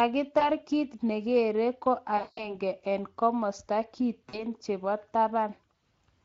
kotiger kit ne geree ko en kamasta kiteen chebo tabaan